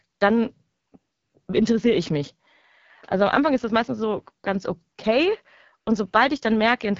dann interessiere ich mich. Also am Anfang ist das meistens so ganz okay. Und sobald ich dann merke,